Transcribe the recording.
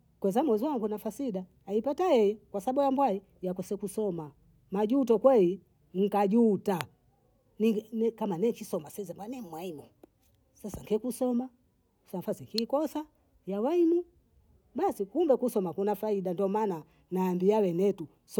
kozi wamwuezangu nafasida, alipata ei kwa sabu ya mbwai yakisokusoma, najuta kwei, nikajuta, kama nikisoma si zamani mi mwaimu, sasa nki kusoma, sa nafasi ki kosa ya wami, basi kumbe kusoma kuna faida ndo maana nawaambia wenetu